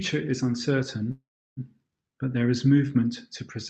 is uncertain, but there is movement to preserve